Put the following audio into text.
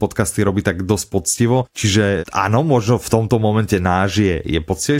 podcasty robí tak dosť poctivo. Čiže áno, možno v tomto momente náš je, je poctivejšie